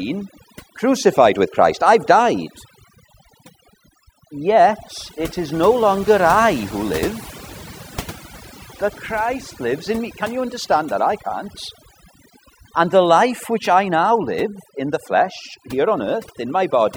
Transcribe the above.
been crucified with Christ. I've died. Yet it is no longer I who live, but Christ lives in me. Can you understand that? I can't. And the life which I now live in the flesh, here on earth, in my body,